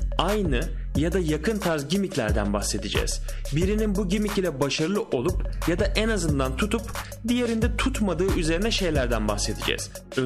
aynı ya da yakın tarz gimmicklerden bahsedeceğiz. Birinin bu gimmick ile başarılı olup ya da en azından tutup diğerinde tutmadığı üzerine şeylerden bahsedeceğiz.